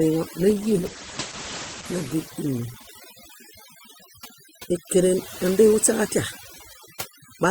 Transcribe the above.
oriŋo náyẽhe, nábil ímieṗ. Ékeren énde huśaġatia,